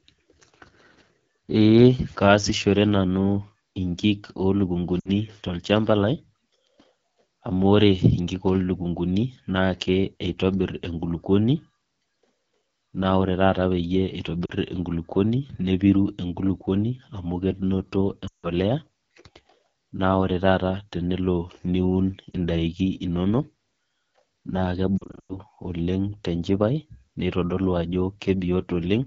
Eeh kaasishore nanu inkik olukunguni tolchamba lai amu ore inkik olukunguni naake eitobirr enkulukuoni, naore taata peyie eitobirr enkulukuoni nepiru enkulukuoni amu kenoto empolea. Naore tata tenelo niun indaiki inono naakebulu oleng' tenchipai neitodolu ajo kebiot oleng'